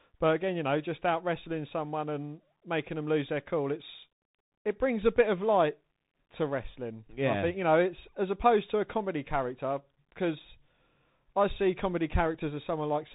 But again, you know, just out wrestling someone and making them lose their cool, it's it brings a bit of light to wrestling. Yeah, I think you know it's as opposed to a comedy character because I see comedy characters as someone like